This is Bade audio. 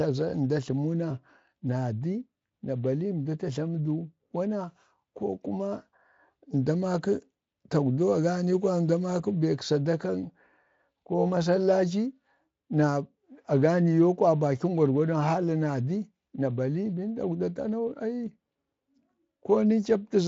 na di, na bali nda ta tlamədu wana ko kuma mda maka tagwoo agani kwaya, koo nda maka be beŋ sadakaŋ masallaci, na aganii yoo kwabakili gwargwadon hali na di, na ball bin tagwda tanau aii ko nən vapta